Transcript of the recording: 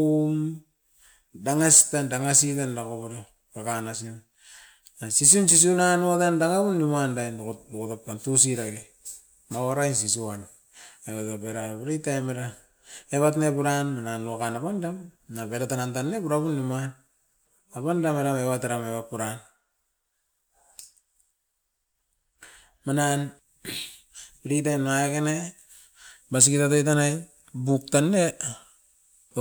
pum danga sitan, danga sitan dakoboro kakanasin, asisin sisiu nanoa tan danga pum nimuan dain muakot muakot pan tusirai e. Maua rais sisuan, a nekeperau free time era evat ne purandan nanoa kana pum tam navera tanan tanei pura pum nimoa, apanda mararewa tara beio puran. Manan didan nangake nai, basiki tatai tanai buk tan ne